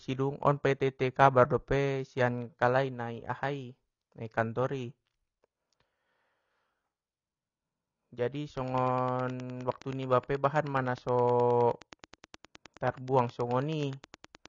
sidung on painte inte kabar dope sian alai na i ahai na i kantor i. Jadi songon waktu niba pe bahat ma naso tarbuang songoni,